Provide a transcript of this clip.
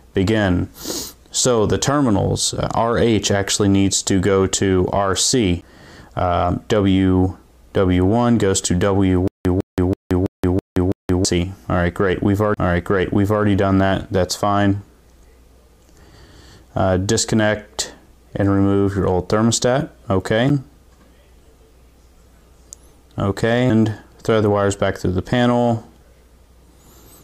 Begin. So the terminals, uh, RH actually needs to go to RC. Uh, um, w, W1 goes to W1. C. All right, great. We've already done that. That's fine. Uh, disconnect and remove your old thermostat. Okay, done. Okay, and thread the wires back through the panel.